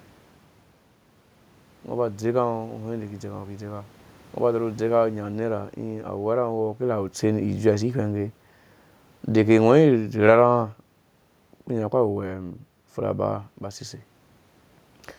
ngo ba dzeka ngɔ ki dzeka ngo hweng yede ki dzeka ngɔ nya i nerh awu uwerha ngo uwɔ ko awu tsen ijui ha si hwenga deke ngɔ wu rharha nga kpu nya nga ka weng furha ba ba sise